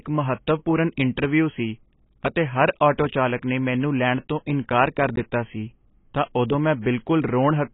ਇੱਕ ਮਹੱਤਵਪੂਰਨ ਇੰਟਰਵਿਊ ਸੀ ਅਤੇ ਹਰ ਆਟੋ ਚਾਲਕ ਨੇ ਮੈਨੂੰ ਲੈਣ ਤੋਂ ਇਨਕਾਰ ਕਰ ਦਿੱਤਾ ਸੀ ਤਾਂ ਉਦੋਂ ਮੈਂ ਬਿਲਕੁਲ ਰੋਣ ਹੱਕਾ